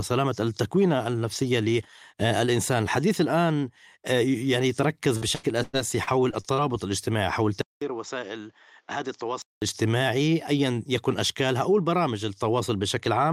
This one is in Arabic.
وسلامه التكوينه النفسيه للانسان، الحديث الان آه، يعني يتركز بشكل اساسي حول الترابط الاجتماعي، حول تاثير وسائل هذه التواصل الاجتماعي ايا يكن اشكالها او البرامج التواصل بشكل عام